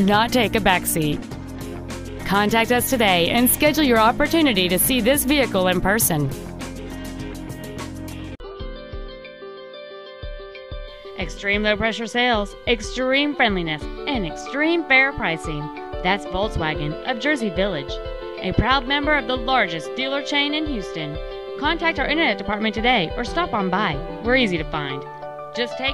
not take a backseat. Contact us today and schedule your opportunity to see this vehicle in person. Extreme low pressure sales, extreme friendliness, and extreme fair pricing. That's Volkswagen of Jersey Village, a proud member of the largest dealer chain in Houston. Contact our internet department today or stop on by. We're easy to find. Just take